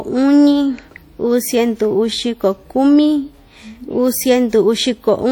uñi, uu siendu uxiko kumi, uu siendu uxiko